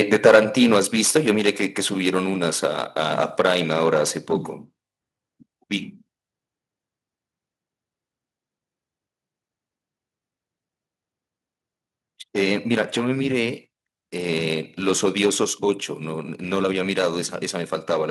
de Tarantino, ¿has visto? Yo miré que, que subieron unas a, a- a Prime ahora hace poco. Vi- eh, mira, yo me miré eh, Los Odiosos ocho. no, no la había mirado, esa, esa me faltaba, ¿la